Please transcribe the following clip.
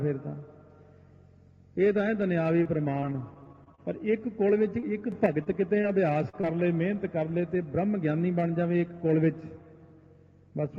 ਫਿਰ ਤਾਂ ਇਹ ਤਾਂ ਹੈ ਦੁਨਿਆਵੀ ਪ੍ਰਮਾਣ ਪਰ ਇੱਕ ਕੋਲ ਵਿੱਚ ਇੱਕ ਭਗਤ ਕਿਤੇ ਅਭਿਆਸ ਕਰ ਲੇ ਮਿਹਨਤ ਕਰ ਲੇ ਤੇ ਬ੍ਰਹਮ ਗਿਆਨੀ ਬਣ ਜਾਵੇ ਇੱਕ ਕੋਲ ਵਿੱਚ ਬਸ